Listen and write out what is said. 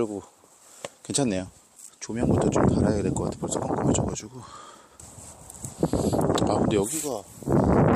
불고 괜찮네요. 조명부터 좀 달아야 될 것 같아. 벌써 껌껌해져가지고 아 근데 여기가